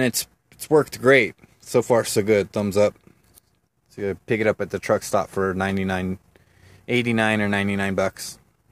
it's it's worked great so far, so good. Thumbs up pick it up at the truck stop for 99, 89 or 99 bucks.